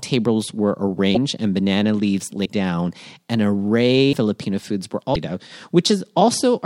tables were arranged and banana leaves laid down. An array Filipino foods were also laid out, which is also